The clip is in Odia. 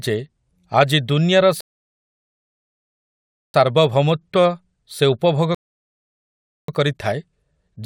ଯେ ଆଜି ଦୁନିଆର ସାର୍ବଭୌମତ୍ୱ ସେ ଉପଭୋଗ କରିଥାଏ